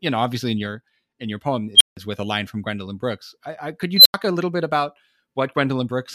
you know, obviously in your, in your poem, it says with a line from Gwendolyn Brooks. I, I, could you talk a little bit about what Gwendolyn Brooks